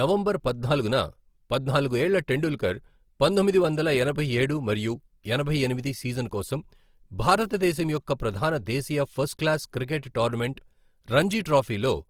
November పద్నాలుగున, పద్నాలుగు ఏళ్ల టెండూల్కర్ పంతొమ్మిది వందల ఎనభై ఏడు మరియు ఎనభై ఎనిమిది సీజన్ కోసం భారతదేశం యొక్క ప్రధాన దేశీయ ఫస్ట్క్లాస్ క్రికెట్ టోర్నమెంట్ రంజీ ట్రోఫీలో